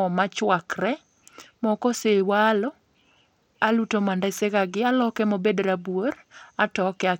ma chuakre , mo kosewalo aluto mandesa mandesagagi aloke ma obed rabuor atoke